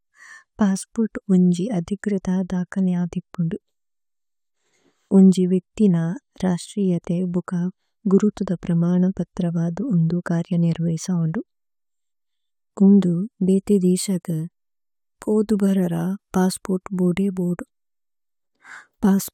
Pass ഖുശി ഖിശ്ക ഥകല। ഖരി ഛിക്രിന രജി ഛക ഖര് പ്രമന് പുരമ് ഖന് കരി നിര്। ഖന് ഖന് ദിശ പഥ ശര പസ്സ് ഖന്। പാസ്